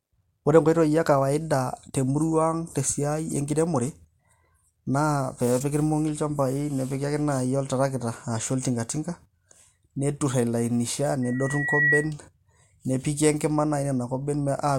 Ore enkoitoi e kawaida temurua ang' tesiai enkiremore, na pepiki ilmong'i ilchambai nepiki ake nai oltarakita, ashu oltinkatinka, netur ailainisha, nedotu nkoben, nepiki enkima nai nena koben